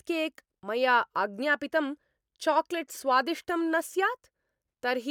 cake मया आज्ञापितं chocolate स्वादिष्टं न स्यात्, तर्हि